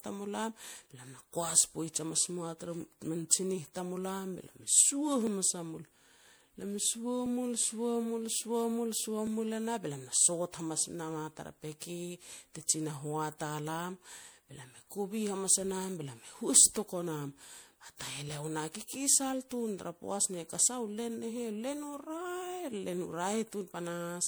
tamulam be lam na koas poij hamas moa tar man tsinih tamulam, be lam e sua hamas a mul. Be lam e sua mul, sua mul, sua mul, sua mul e nah be lam na sot hamas nam a tar peke te jin na hoat a lam. Be lam e kovi hamas a nam, be lam e haus toko nam. A taheleo nah, kikisal tun tara poaj ne heh. Tara sah u len ne hah, u len u raeh, len u raeh tun panahas